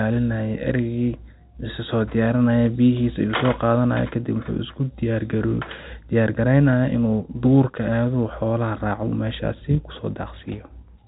ilaalinaaye arigii isasoo diyarinayaa ,biyahiisa ayuu soo qadanayaa ,kadib waxuu isku diyaar garoow...diyaar gareynayaa inuu duurka aado oo xoolaha raaco oo meeshaasi kusoo daaqsiiyo .